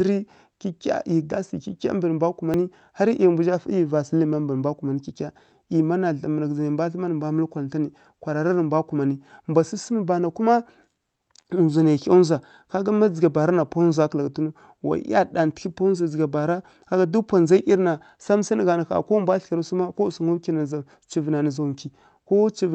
kyikya ˈyi gasǝ kyikya mbǝ mbwa kumanǝ, har ˈiya mbu zha fǝi má vasǝlin má mbǝ mbwa kumanǝ kyikya, ˈiyi mana dla mbǝ na, mbǝn mbwa kumanǝ nǝ mbwa mǝlǝ kuntu nǝ. Kwara ra nǝ mbwa kumanǝ, mbwa sǝsǝmǝ bana kuma, ndzwa nai hya ndzwa, ká ga má ndza dzǝgha bara na, pwa ndzwa kǝla ghǝtǝw. Wˈiya ɗantǝghǝ pwa ndzwa dzǝgha bara, ka ga duk pwa ndza ˈiyi rǝ na, sam sai nǝ gha nǝna, ko wa mbwa thlǝgharǝ swu má, ko wa swanga cuvǝ na, nǝ za gywi, ko wa cuvǝ